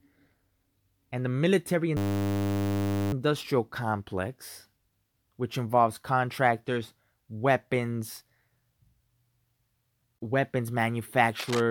And the military industrial complex, which involves contractors, weapons, weapons manufacturers,